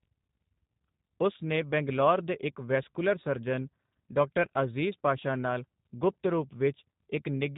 ਉਸ ਨੇ ਬੰਗਲੌਰ ਦੇ ਇੱਕ ਵੈਸਕੁਲਰ ਸਰਜਨ, ਡਾ. ਅਜ਼ੀਜ਼ ਪਾਸ਼ਾ ਨਾਲ ਗੁਪਤ ਰੂਪ ਵਿੱਚ ਇੱਕ ਨਿੱਘੇ